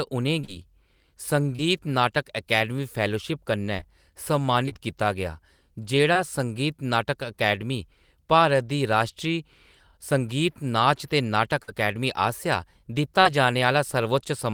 उʼनें गी Sangeet Natak academy fellowship कन्नै सम्मानित कीता गेआ, जेह्‌‌ड़ा संगीत नाटक अकैडमी, भारत दी राश्ट्री संगीत, नाच ते नाटक अकैडमी आसेआ दित्ता जाने आह्‌‌‌ला सर्वोच्च